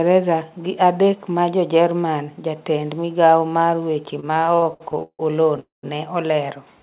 Ingreza gi adek ma Jo jerman, jatend migawo mar weche maoko Oloo ne olero